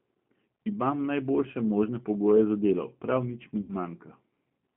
Imam najboljše možne pogoje za delo, prav nič mi manjka.